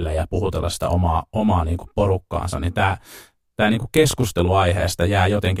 ja puhutella sitä omaa, omaa niin kuin porukkaansa, niin tämä, tämä niin kuin keskustelu aiheesta jää jotenkin